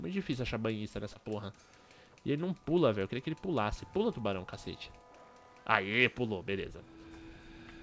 muito difícil achar banhista nessa porra. E ele não pula, velho. Eu queria que ele pulasse. Pula, tubarão, cacete. Aê, pulou, beleza.